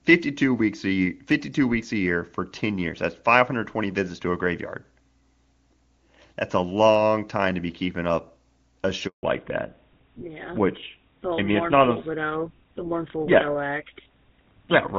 52 weeks a year, 52 weeks a year for 10 years. That's 520 visits to a graveyard. That's a long time to be keeping up a show like that. Yeah. Which the I mean, it's not as widow, the mournful yeah. widow act. Yeah,